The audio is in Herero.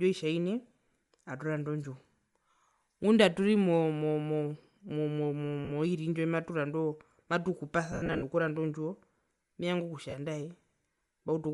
oitjaine aturanda ondjiwo ngunda aturi mo mo mo mo moiri ndjo amaturanda ondjiwo amatukupasana nokuranda ondjiwo mevanga kutja andae otjimetu